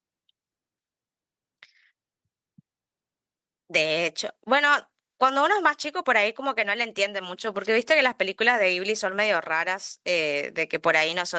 De hecho, bueno, cuando uno es más chico por ahí como que no le entiende mucho, porque viste que las películas de Ghibli son medio raras, eh, de que por ahí no son